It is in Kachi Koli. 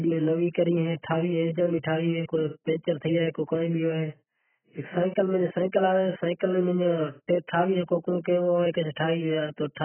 گاڈیوں نویوں کری ہیں انجنڑ بھی ٹھاوی ایں پنچر بھی تھئی ایں تو کائیں بھی ہوئے تو ہیک سینکل بھی آوے تو کہے یار ٹھائی ڈے تو